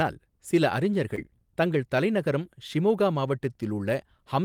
ஆனால், சில அறிஞர்கள் தங்கள் தலைநகரம் ஷிமோகா மாவட்டத்தில் உள்ள